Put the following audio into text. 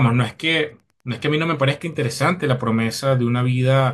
vamos, no es que, no es que a mí no me parezca interesante la promesa de una vida